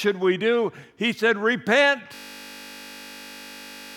should we do? He said, Repent.